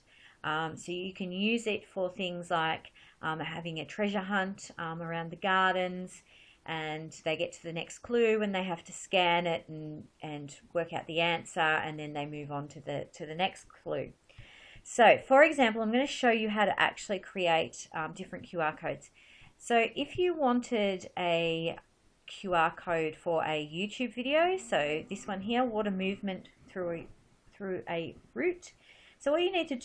Um, so you can use it for things like um, having a treasure hunt um, around the gardens and they get to the next clue and they have to scan it and, and work out the answer and then they move on to the to the next clue. So for example, I'm going to show you how to actually create um, different QR codes. So if you wanted a QR code for a YouTube video, so this one here, water movement through a, through a root. So all you need to